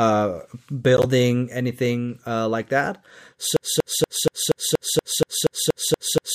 uh, building anything uh, like that. So um,